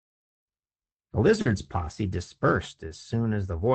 The lizard's posse dispersed as soon as the voice